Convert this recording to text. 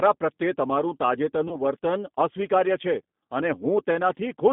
પ્રત્યે તમારું તાજેતરનું વર્તન અસ્વીકાર્ય છે અને હું તેનાથી ખુશ